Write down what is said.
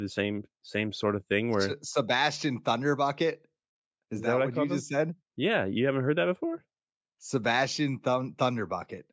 the same same sort of thing where Sebastian Thunderbucket. Is, is that, that, what, what you him? just said? Yeah, you haven't heard that before. Sebastian Thunderbucket. Yeah,